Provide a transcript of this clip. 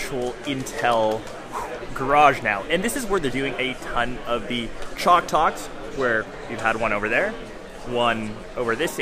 actual Intel garage now. And this is where they're doing a ton of the chalk talks, where you've had one over there, one over this